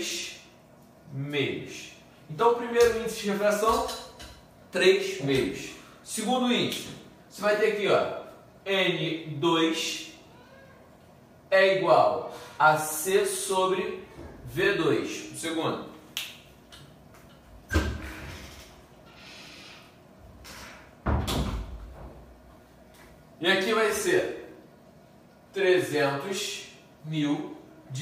3 meios. Então, o primeiro índice de refração, 3 meios. Segundo índice, você vai ter aqui, ó, N2 é igual a C sobre V2. Um segundo. E aqui vai ser 300 mil